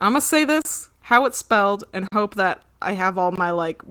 I'm gonna say this how it's spelled and hope that I have all my like